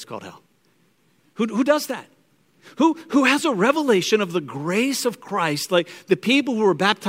called hell? Who, who does that? Who, who has a revelation of the grace of Christ, like the people who were baptized